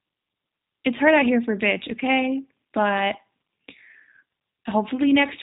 it's hard out here for bitch, okay? But hopefully next